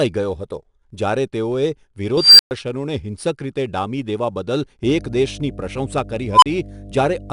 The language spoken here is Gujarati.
ગયો હતો, જ્યારે તેઓએ વિરોધપ્રદર્શનોને હિંસક રીતે ડામી દેવા બદલ એક દેશની પ્રશંસા કરી હતી જ્યારે